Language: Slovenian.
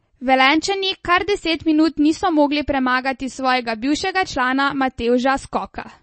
Velenjčani kar deset minut niso mogli premagati svojega bivšega člana Matevža Skoka.